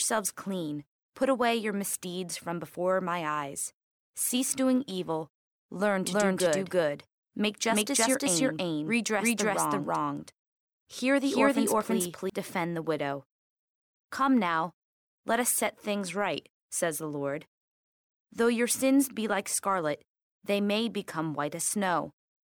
yourselves clean, put away your misdeeds from before my eyes. Cease doing evil, learn to do good. Make justice your aim, redress the wronged, Hear the orphan's plea, defend the widow. Come now, let us set things right, says the Lord. Though your sins be like scarlet, they may become white as snow.